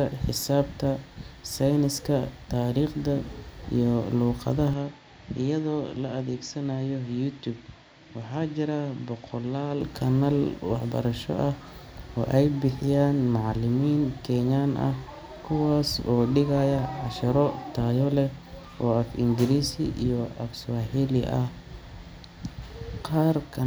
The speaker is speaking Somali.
xisaabta, sayniska, taariikhda, iyo luqadaha iyadoo la adeegsanayo YouTube. Waxaa jira boqolaal kanaal waxbarasho ah oo ay bixinayaan macallimiin Kenyan ah kuwaas oo dhigaya casharro tayo leh oo af-Ingiriisi iyo af-Swahili ah. Qaar ka